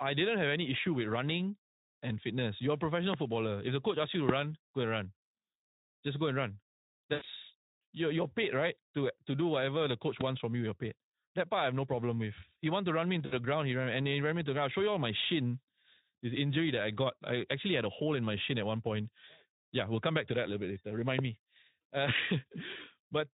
I didn't have any issue with running and fitness. You're a professional footballer. If the coach asks you to run, go and run. Just go and run. That's you're, you're paid, right? To to do whatever the coach wants from you, you're paid. That part I have no problem with. He want to run me into the ground, he ran and he ran me into the ground. I'll show you all my shin, this injury that I got. I actually had a hole in my shin at one point. Yeah, we'll come back to that a little bit later. Remind me. Uh, but